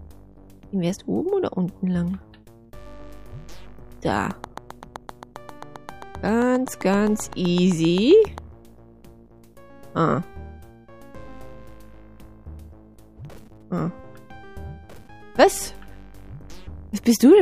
Gehen wir erst oben oder unten lang? Da. Da. Ganz, ganz easy. Ah. Ah. Was? Was bist du denn